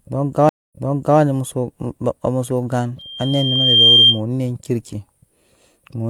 duk awaje mu go gan anet nyi wɛɛ de mu we onet kirki